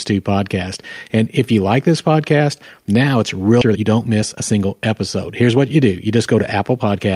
2 podcast. And if you like this podcast, now it's really sure that you don't miss a single episode. Here's what you do you just go to Apple Podcast